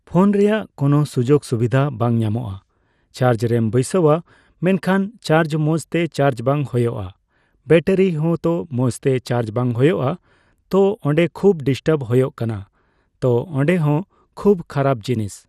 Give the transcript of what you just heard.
phone ᱨᱮᱭᱟᱜ ᱠᱳᱱᱳ ᱥᱩᱡᱳᱜᱽ ᱥᱩᱵᱤᱫᱷᱟ ᱵᱟᱝ ᱧᱟᱢᱚᱜᱼᱟ, ᱪᱟᱨᱡᱽ ᱨᱮᱢ ᱵᱟᱹᱭᱥᱟᱹᱣᱟ ᱢᱮᱱᱠᱷᱟᱱ ᱪᱟᱡᱽ ᱢᱚᱸᱡᱽ ᱛᱮ ᱪᱟᱡᱽ ᱵᱟᱝ ᱦᱳᱭᱳᱜᱼᱟ ᱾ᱵᱮᱴᱟᱨᱤ ᱦᱚᱭ ᱛᱚ ᱢᱚᱸᱡᱽ ᱛᱮ ᱪᱟᱡᱽ ᱵᱟᱝ ᱦᱳᱭᱳᱜᱼᱟ ᱾ᱛᱚ ᱚᱸᱰᱮ ᱠᱷᱩᱵᱽ ᱰᱤᱥᱴᱟᱵᱽ ᱦᱳᱭᱳᱜ ᱠᱟᱱᱟ ᱛᱚ ᱚᱸᱰᱮ ᱦᱚᱸ ᱠᱷᱩᱵᱽ ᱠᱷᱟᱨᱟᱯ ᱡᱤᱱᱤᱥ